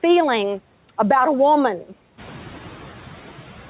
feeling about a woman.